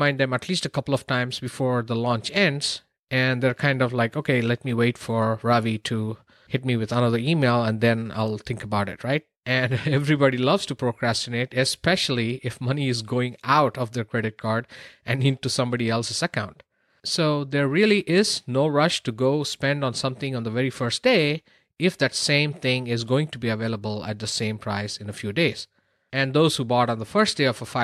remind them at least a couple of times before the launch ends and they're kind of like, okay, let me wait for Ravi to hit me with another email and then I'll think about it, right? And everybody loves to procrastinate, especially if money is going out of their credit card and into somebody else's account. So there really is no rush to go spend on something on the very first day if that same thing is going to be available at the same price in a few days. And those who bought on the first day of a five